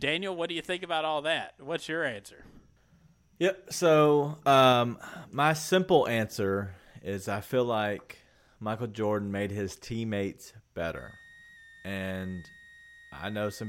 Daniel, what do you think about all that? What's your answer? Yep. So, um, my simple answer is I feel like Michael Jordan made his teammates better. And I know some